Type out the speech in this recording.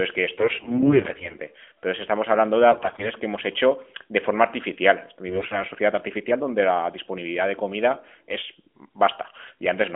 es que esto es muy reciente. Entonces estamos hablando de adaptaciones que hemos hecho de forma artificial. Vivimos en una sociedad artificial donde la disponibilidad de comida es basta. Y antes